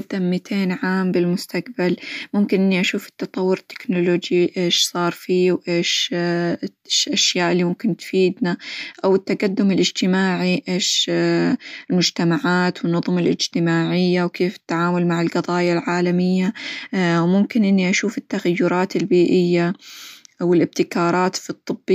أتقدم مئتين عام بالمستقبل، ممكن إني أشوف التطور التكنولوجي إيش صار فيه؟ وإيش الأشياء اللي ممكن تفيدنا، أو التقدم الإجتماعي؟ إيش المجتمعات، والنظم الإجتماعية؟ وكيف التعامل مع القظايا العالمية؟ وممكن إني أشوف التغيرات البيئية، أو الابتكارات -ف- الطبية،